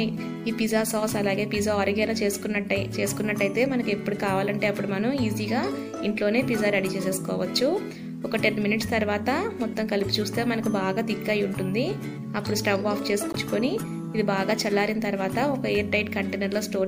ఈ pizza sauce అలాగే pizza oregano చేసుకున్నట్టయి చేసుకున్నట్టయితే మనకి ఎప్పుడు కావాలంటే అప్పుడు మనం ఈజీగా ఇంట్లోనే పిజ్జా రెడీ చేసేసుకోవచ్చు ఒక టెన్ మినిట్స్ తర్వాత మొత్తం కలిపి చూస్తే మనకు బాగా థిక్ అయి ఉంటుంది అప్పుడు స్టవ్ ఆఫ్ చేసుకొని దించుకొని ఇది బాగా చల్లారిన తర్వాత ఒక ఎయిర్ టైట్ కంటైనర్లో స్టోర్